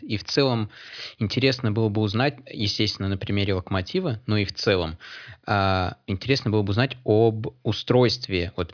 и в целом интересно было бы узнать, естественно, на примере Локомотива, но и в целом, э, интересно было бы узнать об устройстве вот